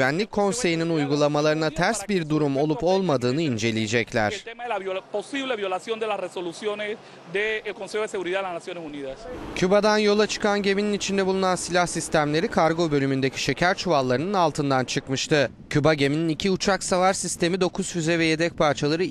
Güvenlik Konseyi'nin uygulamalarına ters bir durum olup olmadığını inceleyecekler la viola, posible violación de las resoluciones del de Consejo de Seguridad de las Naciones Unidas. Küba'dan yola çıkan geminin içinde bulunan silah sistemleri kargo bölümündeki şeker çuvallarının altından çıkmıştı. Küba geminin iki uçak savar sistemi, 9 füze ve yedek parçaları,